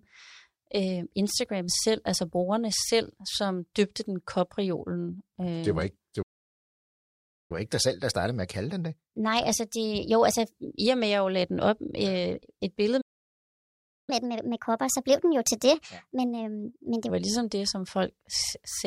øh, Instagram selv, altså brugerne selv, som dybte den kopriolen. Øh. Det, var øhm. ikke, det var ikke dig selv, der startede med at kalde den det? Nej, altså det, jo, altså i og med, at jeg jo lagde den op, øh, et billede med den med, med kopper, så blev den jo til det. Ja. Men, øh, men det var ligesom det, som folk